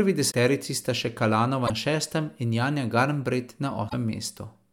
prvi deseterici sta še Kalanova na šestem in Janja Garnbret na osmem mestu.